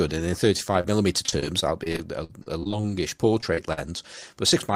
good, and in 35 millimeter terms, that'll be a, a, a longish portrait lens. But six by